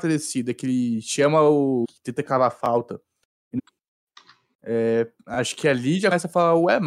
descida que ele chama o. tenta cavar a falta e É, acho que ali já começa a falar, ué,